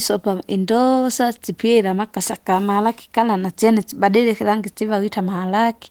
wisopavi indosa sipile amaksi akamlaki kla nasyene sibadike irangi siva wite amalaki,